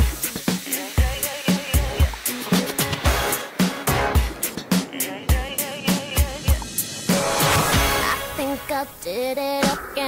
up, did it